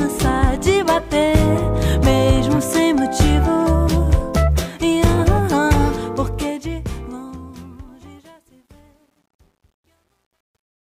de bater Mesmo sem motivo porque de longe já se vê que eu nunca